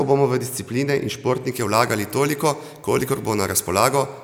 bomo v discipline in športnike vlagali toliko, kolikor bo na razpolago,